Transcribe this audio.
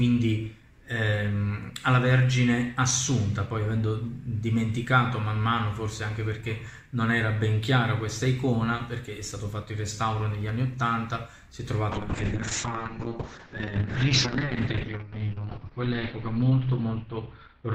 quindi ehm, alla Vergine assunta, poi avendo dimenticato man mano, forse anche perché non era ben chiara questa icona, perché è stato fatto il restauro negli anni Ottanta, si è trovato anche del fango, ehm, risalente più o meno a quell'epoca, molto molto